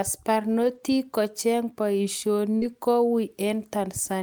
parnotik kocheng paishonik ko uih eng Tanzania?